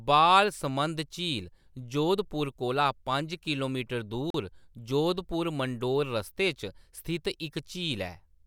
बालसमंद झील जोधपुर कोला पंज किल्लोमीटर दूर जोधपुर-मंडोर रस्ते पर स्थित इक झील ऐ।